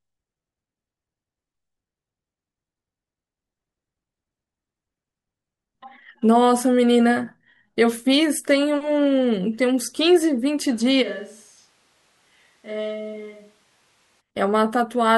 Nossa, menina, eu fiz tem, um, tem uns 15, 20 dias. É é uma